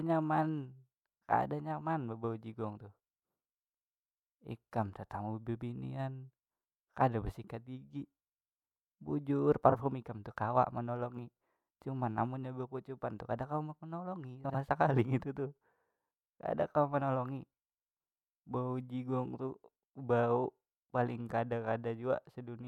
nyaman kada nyaman bebau jigong tuh ikam tetamu babinian kada besikat gigi bujur parfum ikam tuh kawa manolongi cuman amunnya bakucupan tuh kada kawa manolongi sama sekali ngitu tuh kada kawa manolongi bau jigong tuh bau paling kada kada jua sedunia.